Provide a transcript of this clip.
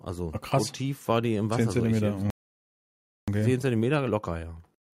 Also, ah, krass. so tief war die im Wasser. 10 cm, so okay. 10 cm locker, ja.